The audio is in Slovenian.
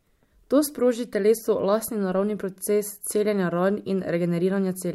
To sproži telesu lastni naravni proces celjenja ran in regeneriranja